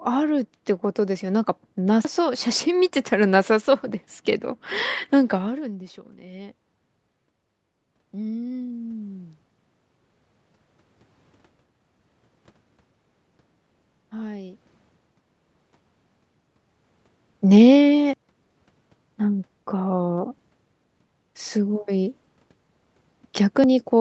あるってことですよ。なんかなさそう。写真見てたらなさそうですけど、なんかあるんでしょうね。うーん。はい。ねえ、なんか、すごい、逆にこ